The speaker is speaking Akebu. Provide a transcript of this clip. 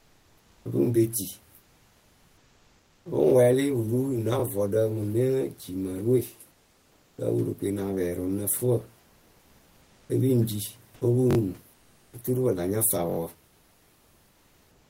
e pɨ ŋ pe tii, pɨ ŋ wɛɛlɩ pɨ ru rɨ na vɔɖǝ rɨ ne jimǝrɨ we, kǝ́ na pɛɛrɩ ŋwʊ ŋ nǝ fɨ wǝ. Worokoyǝ Epɨ ŋ ɖi o pɨ ŋ ŋuŋ oturu pɨ la nya fawǝ